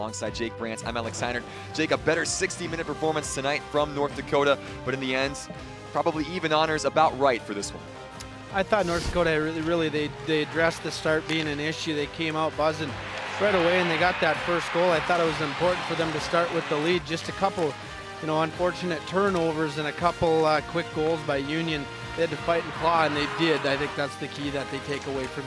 Alongside Jake Brandt, I'm Alex Heinert. Jake, a better 60-minute performance tonight from North Dakota, but in the end, probably even honors about right for this one. I thought North Dakota really, really they, they addressed the start being an issue. They came out buzzing right away and they got that first goal. I thought it was important for them to start with the lead. Just a couple you know, unfortunate turnovers and a couple uh, quick goals by Union. They had to fight and claw, and they did. I think that's the key that they take away from